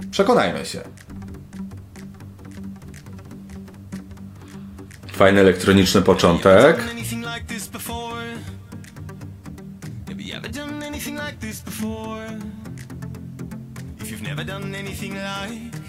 Przekonajmy się. Fajny elektroniczny początek.